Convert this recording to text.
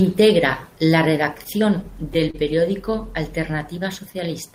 Integra la redacción del periódico Alternativa Socialista.